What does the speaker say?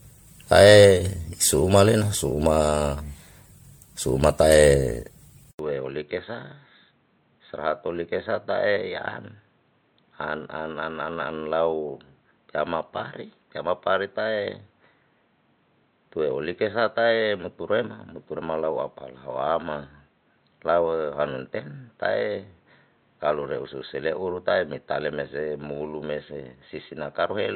ae su'uma leno su'uma su'uma tae tue olikesa strahat olike sa ta'e ria an an an an an lau tama pari tama pari tae tue ulike sa tae mutu renu mutu re malau apala wama lau anun ten tae kalu re'u susele'u rutae mitale mese mulu mese sisina karu helu